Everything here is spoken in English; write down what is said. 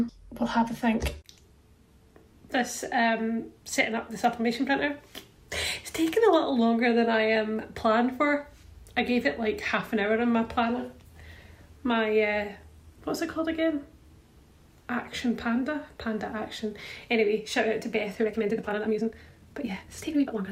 We'll have a think. This um, setting up the sublimation printer. It's taken a little longer than I um, planned for. I gave it like half an hour in my planner. My, uh, what's it called again? Action Panda? Panda Action. Anyway, shout out to Beth who recommended the planner that I'm using. But yeah, this is taking a wee bit longer